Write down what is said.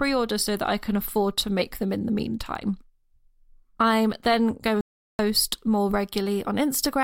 pre order so that I can afford to make them in the meantime. I'm then going post more regularly on Instagram,